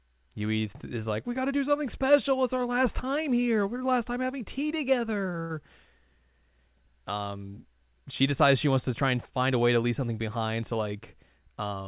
Yui is like, we got to do something special. It's our last time here. We're last time having tea together. Um, she decides she wants to try and find a way to leave something behind. So like, um,